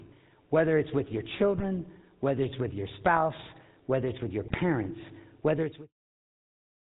whether it's with your children, whether it's with your spouse, whether it's with your parents, whether it's with your neighbors,